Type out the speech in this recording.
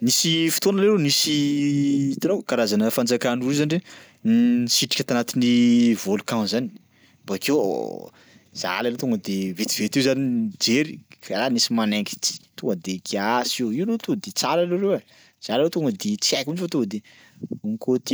Nisy fotona leroa nisy hitanao karazana fanjakana roy zany ndre n- nisitrika tanatin'ny volcan zany, bakeo za leroa tonga de vetivety eo za nijery karaha nisy manaingitsy. Tonga de kiasy io, io loha to de tsara leroa! Za leroa tonga de tsy haiko mihitsy fa tonga de nokôtiko